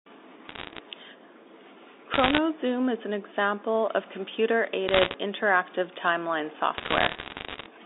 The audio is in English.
ChronoZoom is an example of computer aided interactive timeline software.